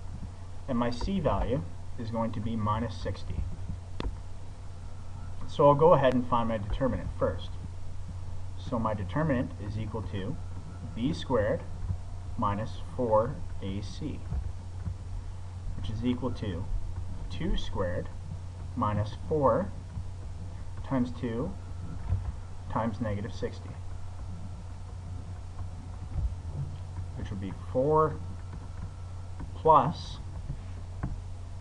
and my c value is going to be minus 60. So I'll go ahead and find my determinant first. So my determinant is equal to b squared minus 4 AC, which is equal to 2 squared minus 4 times 2 times negative 60, which would be 4 plus